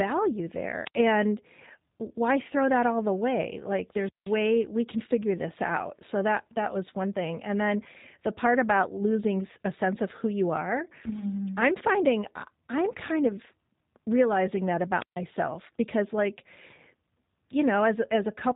value there, and why throw that all the way? Like way we can figure this out. So that that was one thing. And then the part about losing a sense of who you are, mm. I'm finding I'm kind of realizing that about myself because like you know as as a couple